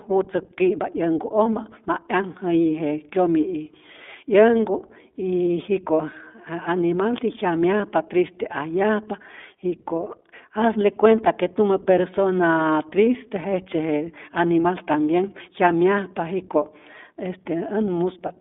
jutzä ki'mpa 'yänku'ojmä ma 'yanhjäyi je kyomi'ij 'yänku, y jiko' animalti jyamyajpa triste'ajyajpa y ko as de cuenta que tumä persona triste, jejtzye je animal tambien jyamyajpa, jiko' este än muspa't